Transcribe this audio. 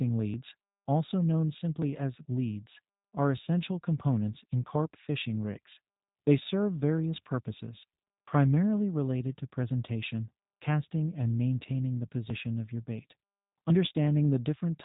leads, also known simply as leads, are essential components in carp fishing rigs. They serve various purposes, primarily related to presentation, casting, and maintaining the position of your bait. Understanding the different